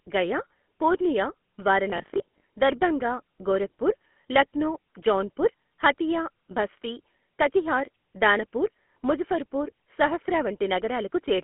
గయా, పూర్నియా, వారణాసి, దర్భాంగా, గోరఖ్పూర్, లక్నో, జౌన్పూర్, హతియా, బస్తీ, కతిహార్, దానపూర్, ముజఫర్పూర్, సహర్సా వంటి నగరాలకు